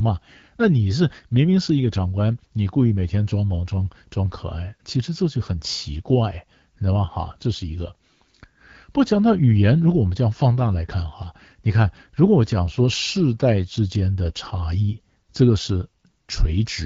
嘛。那你是明明是一个长官，你故意每天装萌装装可爱，其实这就很奇怪，你知道吧？哈，这是一个。不讲到语言，如果我们这样放大来看哈，你看，如果我讲说世代之间的差异，这个是垂直